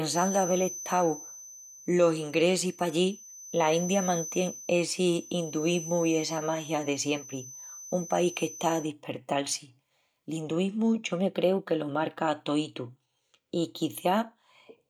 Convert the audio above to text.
pesal d'avel estau los ingresis pallí, la India mantién essi induismu i essa magia de siempri. Un país qu’está a dispertal-si. L'induismu yo me creu que lo marca toítu i quiciás